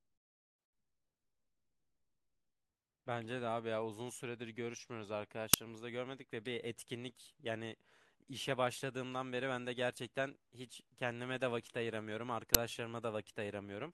Bence de abi ya uzun süredir görüşmüyoruz arkadaşlarımızla görmedik ve bir etkinlik yani işe başladığımdan beri ben de gerçekten hiç kendime de vakit ayıramıyorum, arkadaşlarıma da vakit ayıramıyorum.